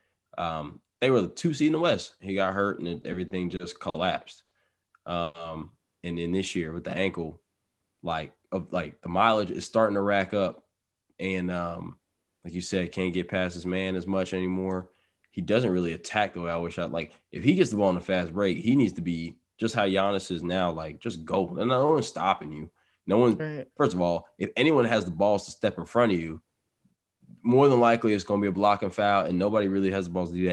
Um, they were the two seed in the West. He got hurt and everything just collapsed. Um, and then this year with the ankle, like of like the mileage is starting to rack up, and um, like you said, can't get past his man as much anymore. He doesn't really attack the way I wish I like. If he gets the ball on a fast break, he needs to be just how Giannis is now. Like just go, and no one's stopping you. No one. Right. First of all, if anyone has the balls to step in front of you, more than likely it's going to be a block and foul, and nobody really has the balls to do